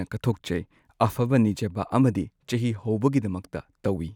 ꯀꯠꯊꯣꯛꯆꯩ ꯑꯐꯕ ꯅꯤꯖꯕ ꯑꯃꯗꯤ ꯆꯍꯤ ꯍꯧꯕꯒꯤꯗꯃꯛꯇ ꯇꯧꯏ꯫